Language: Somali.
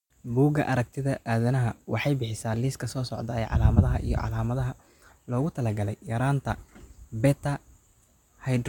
Bugga aragtiyaha aanadanaha waxay bixisaa liiska soo socda ee calaamadaha iyo calaamadaha loogu talagalay yaraanta beta